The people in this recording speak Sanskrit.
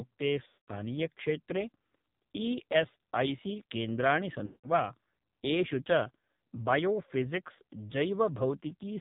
युक्ते स्थानीयक्षेत्रे ई एस ऐ सी केन्द्राणि सन्ति वा येषु च बायोफिसिक्स् जैवभौतिकी